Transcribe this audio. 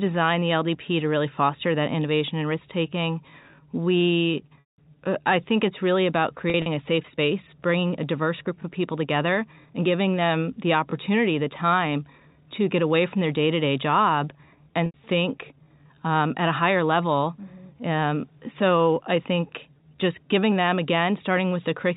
designed the LDP to really foster that innovation and risk taking. We uh, I think it's really about creating a safe space, bringing a diverse group of people together, and giving them the opportunity, the time to get away from their day to day job and think um, at a higher level. Mm-hmm. Um, so I think just giving them, again, starting with the curriculum,